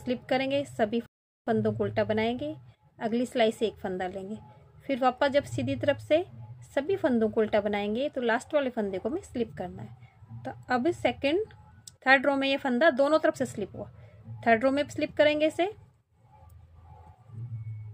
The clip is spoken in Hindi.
स्लिप करेंगे सभी फंदों को उल्टा बनाएंगे अगली सिलाई से एक फंदा लेंगे फिर वापस जब सीधी तरफ से सभी फंदों को उल्टा बनाएंगे तो लास्ट वाले फंदे को हमें स्लिप करना है तो अब सेकेंड थर्ड रो में ये फंदा दोनों तरफ से स्लिप हुआ थर्ड रो में स्लिप करेंगे इसे